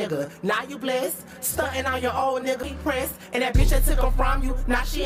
nigga. Now you blessed. Stunting on your old nigga, he pressed. And that bitch that took him from you, now she